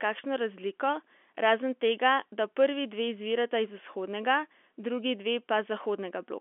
kakšno razliko, razen tega, da prvi dve izvirata iz vzhodnega, drugi dve pa zahodnega